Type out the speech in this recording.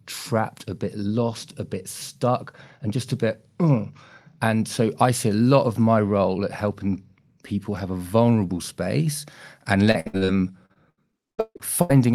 trapped, a bit lost, a bit stuck, and just a bit. Mm. And so I see a lot of my role at helping people have a vulnerable space and letting them like finding